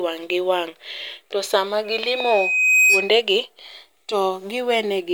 wang' gi wang' . To sama gilimo kuonde gi to giwene gi